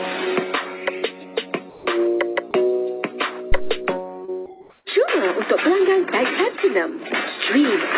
Toplangan by Platinum. Stream